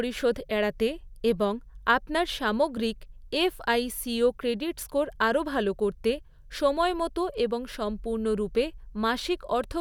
পরিশোধ এড়াতে এবং আপনার সামগ্রিক এফআইসিও ক্রেডিট স্কোর আরও ভাল করতে, সময়মতো এবং সম্পূর্ণরূপে মাসিক